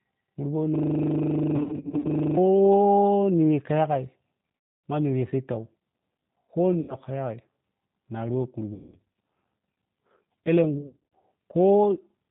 khurbe weni nirvi kayagai nari weh khurbe chei ko elenku ko